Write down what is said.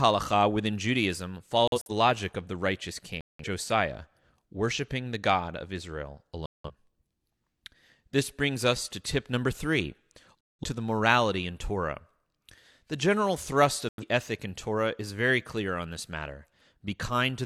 halacha within Judaism follows logic of the righteous king, Josiah, worshiping the God of Israel alone. This brings us to tip number three to the morality in Torah. The general thrust of the ethic in Torah is very clear on this matter be kind to